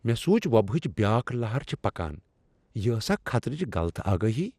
مےٚ سوچ وبا ہچ بیاكھ لہر چھِ پكان ۔ یہ ٲسا خطرٕچہِ غلط آگٲہی ؟